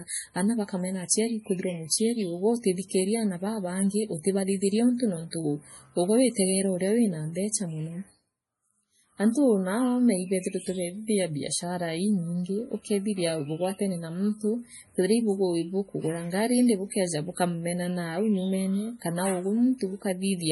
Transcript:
aana baa bangi, utibathithiria untu nontu uugwe wiltegera ure wino mbecha mono. Antu naaome, kethira bukugura ngari iindi bukeja bukamenana aau nyumene, kana uugwe muntu ukathithia